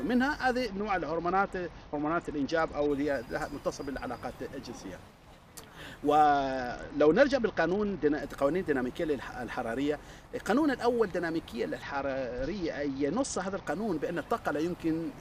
ومنها هذه نوع الهرمونات هرمونات الإنجاب أو اللي متصل بالعلاقات الجنسية ولو نرجع بالقانون دينا... قوانين الديناميكيه الحراريه القانون الاول ديناميكيه للحراريه ينص هذا القانون بان الطاقه لا يمكن